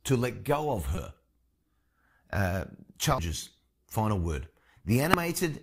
to let go of her. Uh, Charles Bridges, final word. The animated